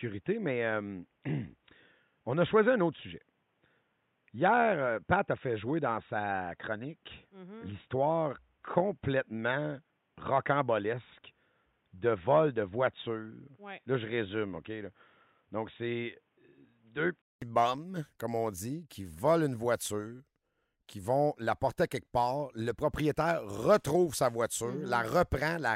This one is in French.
sécurité. Mais on a choisi un autre sujet. Hier, Pat a fait jouer dans sa chronique mm-hmm. l'histoire complètement rocambolesque de vol de voiture. Là, je résume, OK? Donc, c'est deux petits bums, comme on dit, qui volent une voiture, qui vont la porter quelque part. Le propriétaire retrouve sa voiture, mm-hmm. la reprend, la